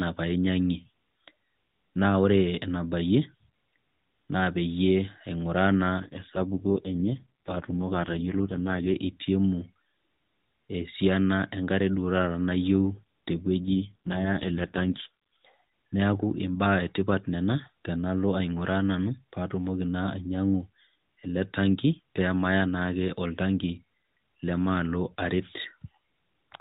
pee ainyang'ie. Naa ore ena bayie, naa peyie aing'uraa naa esapuko enye, paatumoki atayiolou tanaake eitiemu esiana enkare duo taata nayioou tewueji naya ele tanki. Neaku imbaa e tipat nena tenalo nanu aing'uraa nanu paatumoki naa ainyang'u ele tanki, peemaya naake oltanki leme aalo aret.